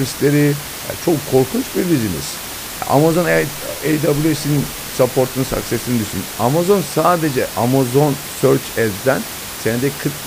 servisleri yani çok korkunç bir business. Amazon AWS'in support'un success'ini düşün. Amazon sadece Amazon Search Ads'den senede 40